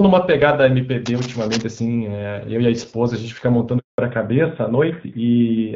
numa pegada MPB ultimamente, assim, é, eu e a esposa, a gente fica montando quebra-cabeça à noite e